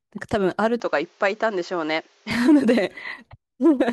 なんか多分アルトがいっぱいいたんでしょうね。なので、